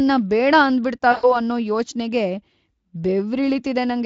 ಬೇಡ ಅಂದ್ಬಿಡ್ತಾರೋ ಅನ್ನೋ ಯೋಚ್ನೆಗೇ ಬೆವ್ರಿಳೀತಿದೆ ನಂಗೆ.